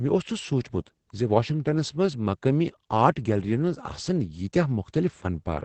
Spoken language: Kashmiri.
مےٚ اوس نہٕ سوچمت ز واشنگٹنس منز مقامی آرٹ گیلری ین منز آسن ییتۍ مختلف فنپارہ۔